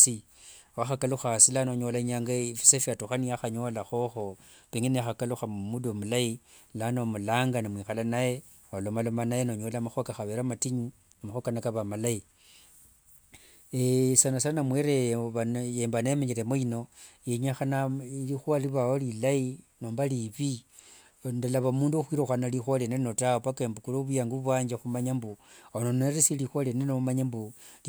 asi, wakhakalukha asi nonyola fise fya atukha niakhanyolakhokho pengine niyakhakalukha mumuda mulai, lano omulanga nimwikhala naye nonyola makhuwa kakhavere matinyu kamala nikava amalayi. sana sana muyerea yamba nemenyeremo ino yenyekhana rikhuwa nirivao rilai nomba rivi ndalava mundu wakhwirukhania rikhuwa rino tawe mpaka embukule vwiyango vwange khumanya mbu ononeresie rikhuwa rindi rino omanye mbu